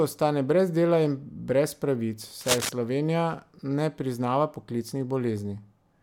ostane brez dela in brez pravic, saj Slovenija ne priznava poklicnih bolezni.